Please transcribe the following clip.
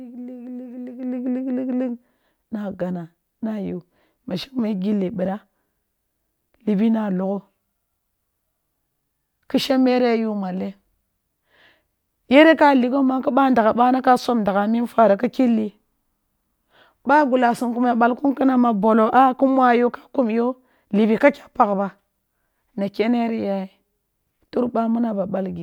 ligh, ligh, ligh, ligh, ligh, ligh, nag ana na yu bashangme gilli ɓira liɓi na lọghọ, ki shembe ri ya yu malen? Yere ka sọb ndagha amii nfa ri ki kyi li ba gula sum kuma ya balkun kana ma bọlọ, aa ko mwaa yo ka kum yo, liɓi ka kya pagh ba. Na kuene ri ya yen? Tur ɓamun a ba balgi,